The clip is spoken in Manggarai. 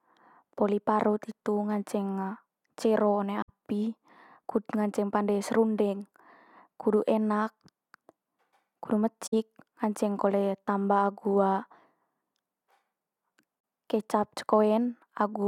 Poli parut itu nganceng cero one api, kut nganceng pande serundeng, kudu enak kudu mecik nganceng kole tamba agu kecap ce koen, agu